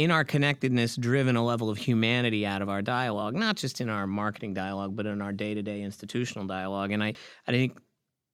in our connectedness driven a level of humanity out of our dialogue not just in our marketing dialogue but in our day-to-day institutional dialogue and i i think